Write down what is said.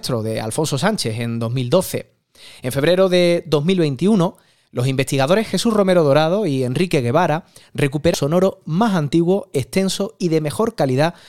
nuestro de Alfonso Sánchez en 2012. En febrero de 2021, los investigadores Jesús Romero Dorado y Enrique Guevara recuperaban sonoro más antiguo, extenso y de mejor calidad